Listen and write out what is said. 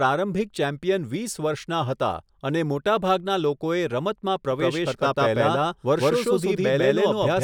પ્રારંભિક ચેમ્પિયન વીસ વર્ષના હતા અને મોટાભાગના લોકોએ રમતમાં પ્રવેશ કરતા પહેલા વર્ષો સુધી બેલેનો અભ્યાસ